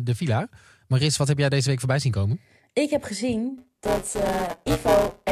de villa. Maris, wat heb jij deze week voorbij zien komen? Ik heb gezien dat eh, Ivo